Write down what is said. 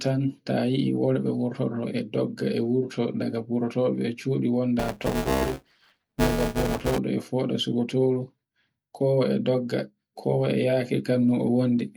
tan ta yii worɓe wortoto e dogga e wurto daga burtoɓe e cubu wonda toggore ndaga burtobe e foɗa suga tororo. kowa e dogga, kowa e yartika no o wondi